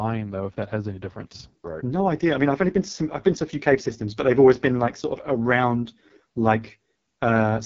mine though, if that has any difference. Right. No idea. I mean, I've only been to some. I've been to a few cave systems, but they've always been like sort of around like uh,